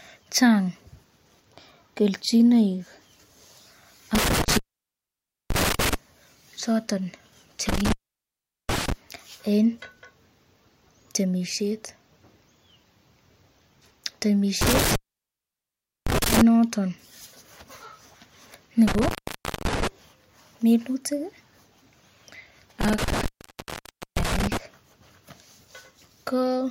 Chang kelchinoik choton eng temisyet, temisyet noton nebo minutik ko